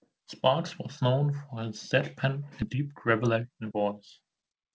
Sparks was known for his deadpan and deep, gravelly voice.